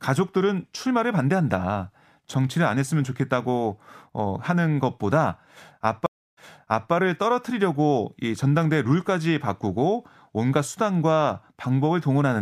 가족들은 출마를 반대한다. 정치를 안 했으면 좋겠다고 어, 하는 것보다 아빠를 떨어뜨리려고 이 전당대 룰까지 바꾸고 온갖 수단과 방법을 동원하는데